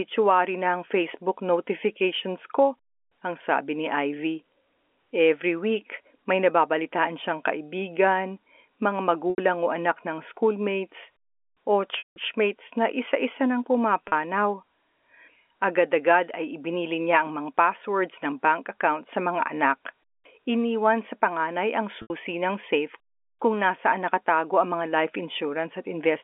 obituary na ang Facebook notifications ko, ang sabi ni Ivy. Every week, may nababalitaan siyang kaibigan, mga magulang o anak ng schoolmates o churchmates na isa-isa nang pumapanaw. Agad-agad ay ibinili niya ang mga passwords ng bank account sa mga anak. Iniwan sa panganay ang susi ng safe kung nasaan nakatago ang mga life insurance at investment